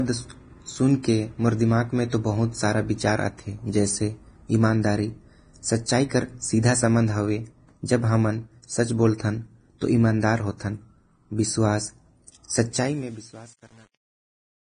सुनके मोर मन में बहुत विचार आथे। जैसे ईमानदारी सच्चाई का सीधा संबंध होथे। जब हमन सच बोलथे तब हमन ईमानदार होथन। विश्वास सच्चाई में विश्वास करना भी बहुत